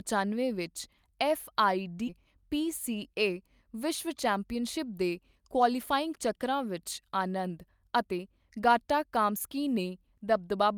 ਪੱਚਨਵੇਂ ਵਿੱਚ F. I. D. P. C. A. ਵਿਸ਼ਵ championship ਦੇ ਕੁਆਲੀਫਾਇੰਗ ਚੱਕਰਾਂ ਵਿੱਚ ਆਨੰਦ ਅਤੇ ਗਾਟਾ ਕਾਮਸਕੀ ਨੇ ਦਬਦਬਾ